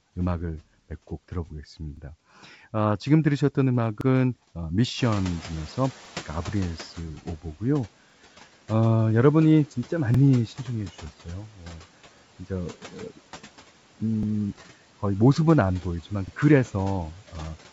음악을 몇곡 들어보겠습니다. 어, 지금 들으셨던 음악은 어, 미션 중에서 가브리엘스 오보고요. 어, 여러분이 진짜 많이 신청해 주셨어요. 어, 진짜 어, 음, 거의 모습은 안 보이지만 그래서 어,